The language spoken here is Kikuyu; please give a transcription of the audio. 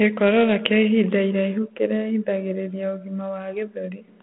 Gikorora kia ihinda iraihu kirehithagirirĩa ũgima wa gĩthũri